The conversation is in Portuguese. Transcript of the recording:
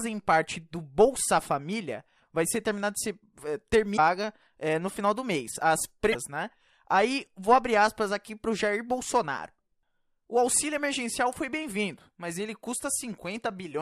parte do Bolsa Família vai ser terminado de ser, eh, termina paga é, no final do mês, as previstas, né? Aí vou abrir aspas aqui para o Jair Bolsonaro. O auxílio emergencial foi bem-vindo, mas ele custa 50 bilhões